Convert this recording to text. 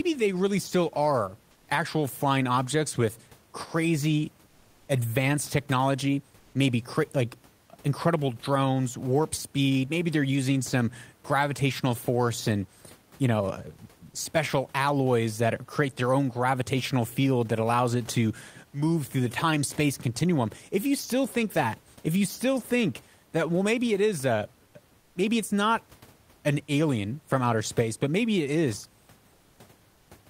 they really still are actual flying objects with crazy advanced technology, maybe cra- like incredible drones, warp speed, maybe they're using some gravitational force and you know uh, special alloys that create their own gravitational field that allows it to move through the time space continuum if you still think that if you still think that well maybe it is a uh, maybe it's not an alien from outer space but maybe it is